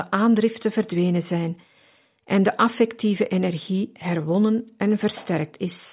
de aandriften verdwenen zijn en de affectieve energie herwonnen en versterkt is.